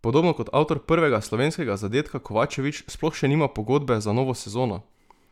Podobno kot avtor prvega slovenskega zadetka Kovačevič sploh še nima pogodbe za novo sezono!